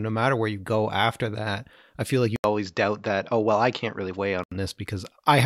no matter where you go after that i feel like you always doubt that oh well i can't really weigh in on this because i